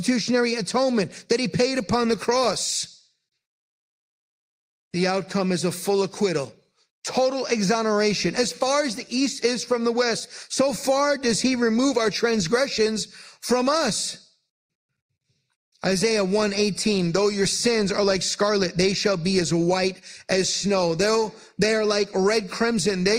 atonement that he paid upon the cross. The outcome is a full acquittal, total exoneration. As far as the east is from the west, so far does he remove our transgressions from us. Isaiah 118, though your sins are like scarlet, they shall be as white as snow. Though they are like red crimson, they